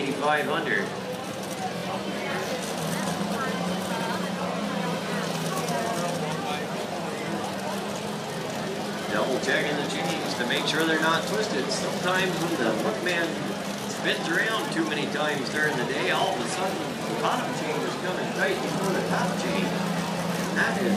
8,500. Double checking the chains to make sure they're not twisted. Sometimes when the hookman spins around too many times during the day, all of a sudden the bottom chain is coming tight before the top chain. That is